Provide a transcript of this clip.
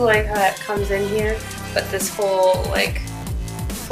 like how it comes in here, but this whole like